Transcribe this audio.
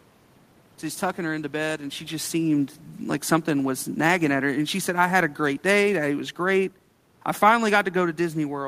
So he's tucking her into bed, and she just seemed like something was nagging at her. And she said, I had a great day. It was great. I finally got to go to Disney World,